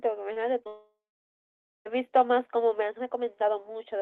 porque imagínate tú, visto más como me han recomendado mucho The